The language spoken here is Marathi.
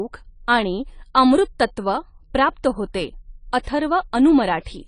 सुखआणि अमृततत्त्व प्राप्त होते अथर्व अनु मराठी